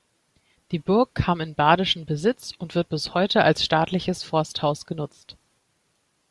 Die Burg kam in badischen Besitz und wird bis heute als staatliches Forsthaus genutzt.